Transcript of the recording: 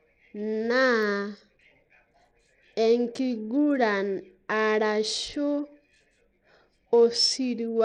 naa enkiguran arashu osirua